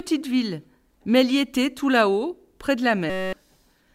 petite ville, mais elle y était tout là-haut, près de la mer.